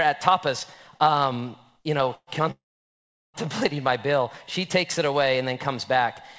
at Tapas, um, you know, contemplating my bill, she takes it away and then comes back